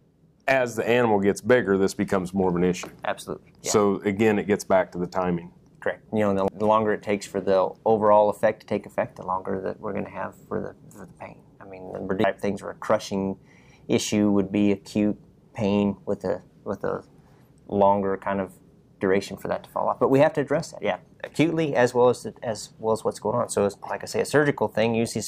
as the animal gets bigger, this becomes more of an issue. Absolutely. Yeah. So again, it gets back to the timing. Correct. You know, the the longer it takes for the overall effect to take effect, the longer that we're going to have for the for the pain. I mean, the Burdizzo type things where a crushing issue would be acute pain with a with a longer kind of duration for that to fall off. But we have to address that, yeah, acutely as well as as well as what's going on. So, like I say, a surgical thing usually is